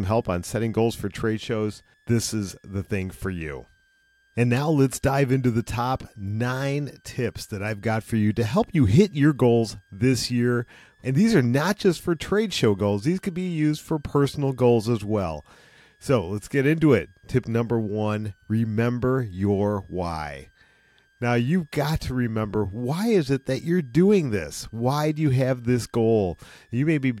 help on setting goals for trade shows, this is the thing for you. And now let's dive into the top nine tips that I've got for you to help you hit your goals this year. And these are not just for trade show goals, these could be used for personal goals as well. So let's get into it. Tip number one remember your why. Now you've got to remember why is it that you're doing this? Why do you have this goal? You may be